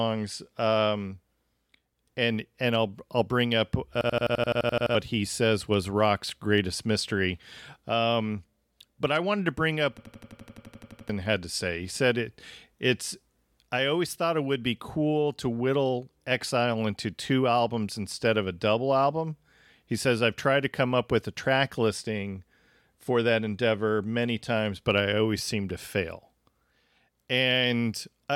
songs. Um, and and I'll I'll bring up what he says was rock's greatest mystery. Um, but I wanted to bring up had to say. He said it it's I always thought it would be cool to whittle Exile into two albums instead of a double album. He says I've tried to come up with a track listing for that endeavor many times, but I always seem to fail. And